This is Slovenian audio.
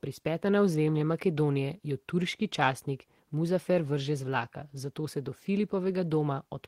prispeta na ozemlje Makedonije, ju turški častnik Muzafer vrže z vlaka, zato se do Filipovega doma